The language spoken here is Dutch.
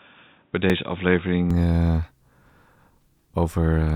bij deze aflevering eh, over uh,